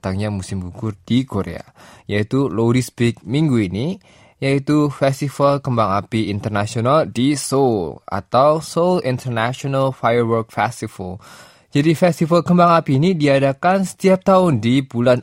datangnya musim gugur di Korea, yaitu Loris Peak minggu ini yaitu Festival Kembang Api Internasional di Seoul atau Seoul International Firework Festival. Jadi festival kembang api ini diadakan setiap tahun di bulan